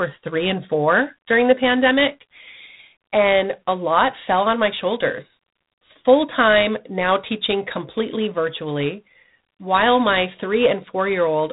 were three and four during the pandemic. And a lot fell on my shoulders. Full time, now teaching completely virtually, while my three and four year old